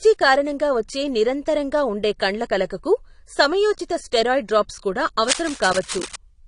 కారణంగా వచ్చే నిరంతరంగా ఉండే కండ్లకలకకు సమయోచిత స్టెరాయిడ్ డ్రాప్స్ కూడా అవసరం కావచ్చు.